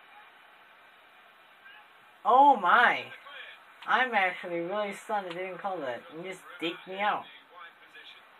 Oh my. I'm actually really stunned they didn't call that. You just dicked me out.